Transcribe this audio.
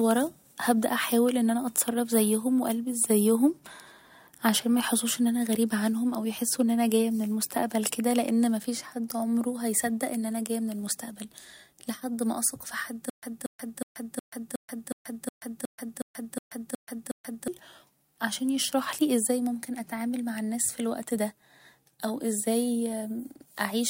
لورا هبدأ احاول ان أنا أتصرف زيهم و البس زيهم عشان ميحسوش إن أنا غريبة عنهم او يحسوا إن أنا جاية من المستقبل كده لان مفيش حد عمره هيصدق ان أنا جاية من المستقبل لحد ما أثق في حد عشان يشرحلي ازاي ممكن أتعامل مع الناس في الوقت ده او ازاي أعيش